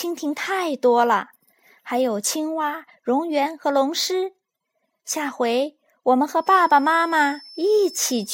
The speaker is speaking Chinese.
蜻蜓太多了，还有青蛙、蝾螈和龙狮。下回我们和爸爸妈妈一起